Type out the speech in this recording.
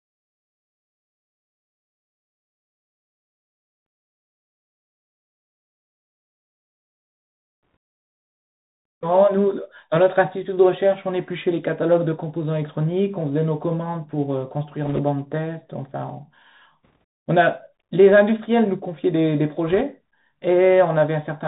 Quand nous, dans notre institut de recherche, on épluchait les catalogues de composants électroniques, on faisait nos commandes pour euh, construire nos bancs de test, enfin, On a, les industriels nous confiaient des, des projets et on avait un certain